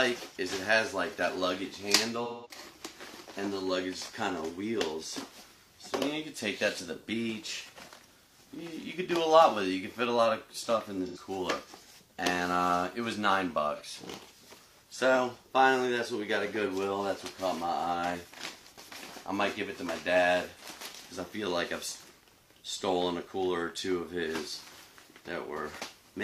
is it has like that luggage handle and the luggage kind of wheels. So you could take that to the beach. You, you could do a lot with it. You could fit a lot of stuff in this cooler and uh, it was nine bucks. So finally, that's what we got at Goodwill. That's what caught my eye. I might give it to my dad because I feel like I've stolen a cooler or two of his that were